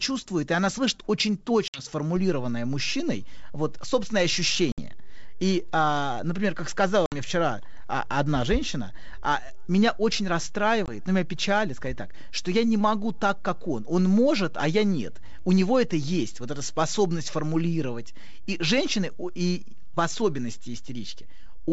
чувствует, и она слышит очень точно сформулированное мужчиной, вот собственное ощущение. И, а, например, как сказала мне вчера а, одна женщина, а, меня очень расстраивает, ну, меня печалит, сказать так, что я не могу так, как он. Он может, а я нет. У него это есть, вот эта способность формулировать. И женщины, и в особенности истерички,